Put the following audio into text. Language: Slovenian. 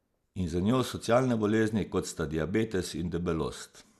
In z njo socialne bolezni, kot sta diabetes in debelost.